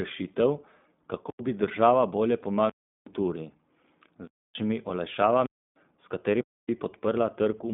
rešitev, kako bi država bolje pomagala kulturi: "Z davčnimi olajšavami, s katerimi bi podprla trg